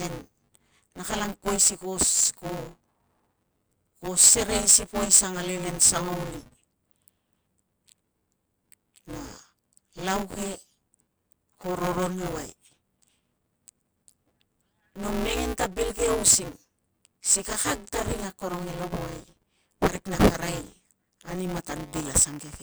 na kala angkuai si ko serei a poisan a lelen sangauli, na lau ke ko roron luai. No mengen ta bil ke using si kakag ta ring akorong e lovongai parik napa arai ani matan bil asangke,